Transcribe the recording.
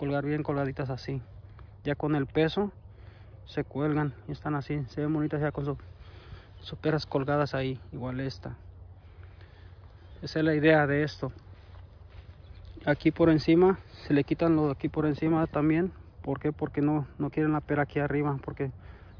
colgar bien colgaditas así ya con el peso se cuelgan y están así se ven bonitas ya con sus peras colgadas ahí igual esta esa es la idea de esto aquí por encima se le quitan los de aquí por encima también ¿por qué? porque no, no quieren la pera aquí arriba porque